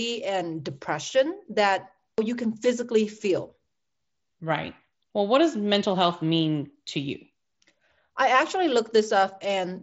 and depression that you can physically feel. Right. Well, what does mental health mean to you? I actually looked this up, and